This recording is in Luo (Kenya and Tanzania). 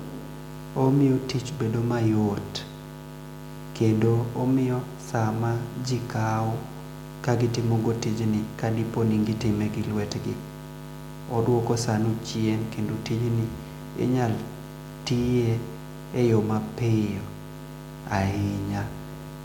omiyo tich bedo mayot kendo omiyo saa maji kao ka gitimo go tijni kadiponi gitime gi lwetgi odwoko saa no chien kendo tijni inyal tiye e yoo ma piyo ahinya.